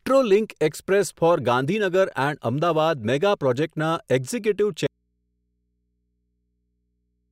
metro link express for Gandhinagar and Ahmedabad mega પ્રોજેક્ટના executive